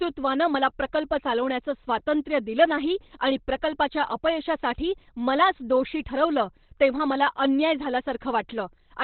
नेतृत्वानं मला प्रकल्प चालवण्याचं स्वातंत्र्य दिलं नाही आणि प्रकल्पाच्या अपयशासाठी मलाच दोषी ठरवलं तेव्हा मला अन्याय झाल्यासारखं वाटलं